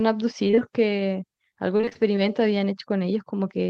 abducidos, que algún experimento habían hecho con ellos, como que